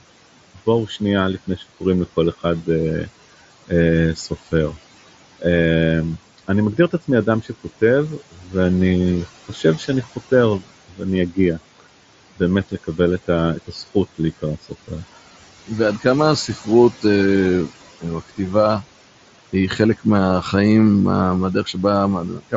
בואו שנייה לפני שקוראים לכל אחד. אה, אה, סופר. אה, אני מגדיר את עצמי אדם שכותב ואני חושב שאני חותר ואני אגיע באמת לקבל את, ה, את הזכות להיקרא סופר. ועד כמה הספרות אה, או הכתיבה היא חלק מהחיים, מה, מהדרך שבה, מה, כמה